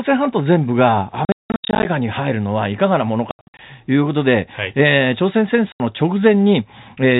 鮮半島全部がアメリカの支配下に入るのはいかがなものかということで、はい、えー、朝鮮戦争の直前に、え